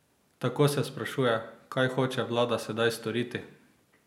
Tako se sprašuje: "Kaj hoče vlada sedaj storiti?